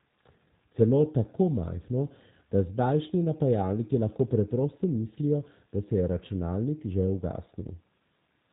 Celo tako majhno, da zdajšnji napajalniki lahko preprosto mislijo, da se je računalnik že ugasnil.